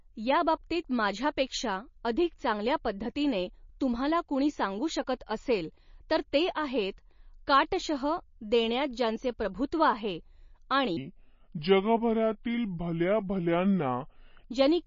याबाबतीत माझ्यापेक्षा अधिक चांगल्या पध्दतीने तुम्हाला कुणी सांगू शकत असेल तर ते आहेत, काटशह, देण्यात ज्यांचे प्रभूत्व आहे आणि जगभरातील भल्या भल्यांना ज्यांनी